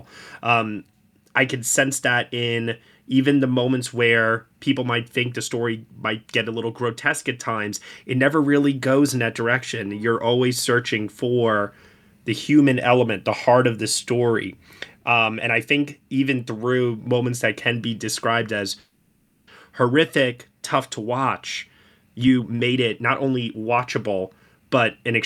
um, i could sense that in even the moments where people might think the story might get a little grotesque at times it never really goes in that direction you're always searching for the human element, the heart of the story. Um, and I think even through moments that can be described as horrific, tough to watch, you made it not only watchable, but an